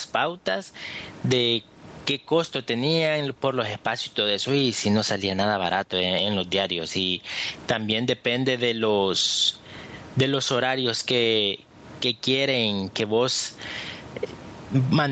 pautas, de qué costo tenían por los espacios y todo eso, y si no salía nada barato en, en los diarios. Y también depende de los, de los horarios que, que quieren que vos mandes